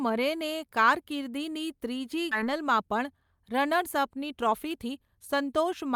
મરેને કારકિર્દીની ત્રીજી ફાઇનલમાં પણ, રનર્સ અપની ટ્રોફીથી સંતોષ